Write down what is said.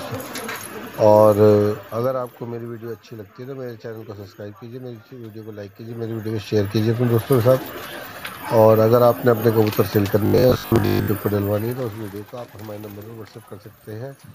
दोस्तों और अगर आपको मेरी वीडियो अच्छी लगती है तो मेरे चैनल को सब्सक्राइब कीजिए मेरी वीडियो को लाइक कीजिए मेरी वीडियो को शेयर कीजिए अपने दोस्तों के साथ और अगर आपने अपने कबूतर सेल करने हैं उसकी वीडियो यूट्यूब पर डलवानी है तो उस वीडियो को आप हमारे नंबर पर व्हाट्सअप कर सकते हैं